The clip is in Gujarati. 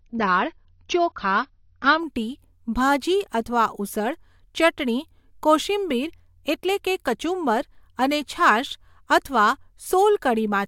દાળ, ચોખા, આમટી, ભાજી અથવા ઉસળ, ચટણી, કોશિંબીર, એટલે કે કચુંબર અને છાશ અથવા સોલ કઢીમાંથી